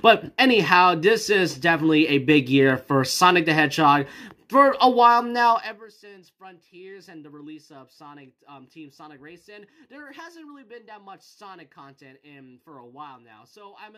But anyhow, this is definitely a big year for Sonic the Hedgehog, for a while now, ever since Frontiers and the release of Sonic um, Team Sonic Racing, there hasn't really been that much Sonic content in for a while now. So I'm